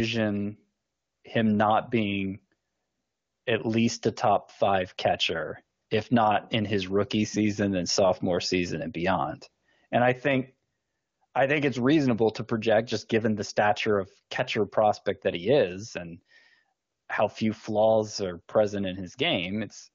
envision him not being at least a top five catcher, if not in his rookie season and sophomore season and beyond. And I think I think it's reasonable to project, just given the stature of catcher prospect that he is and how few flaws are present in his game, it's